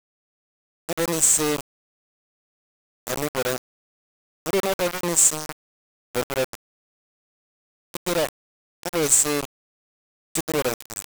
Mundu ave ne dszisendi ave navuramu, mundu native dzisendi ave navaramu da. chigira novura dzisendi choguria anaturiza